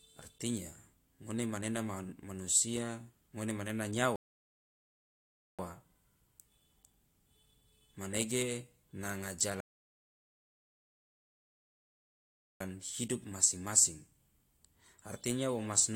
artinya ngone manena man- manusia ngone manena nyawa manege nanga jalan hidup masing masing, artinya wo ma si